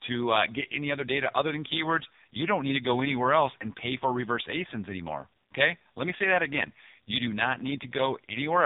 to uh, get any other data other than keywords, you don't need to go anywhere else and pay for reverse ASINs anymore. Okay, let me say that again. You do not need to go anywhere